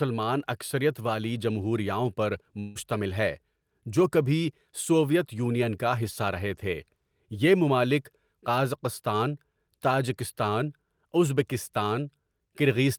مسلمان اکثریت والی جمہوریاؤں پر مشتمل ہے جو کبھی سوویت یونین کا حصہ رہے تھے یہ ممالک قازقستان، تاجکستان، ازبکستان، کرغیزستان،